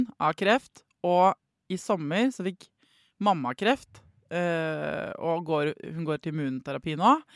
av kreft. Og i sommer så fikk mamma kreft, eh, og går, hun går til immunterapi nå.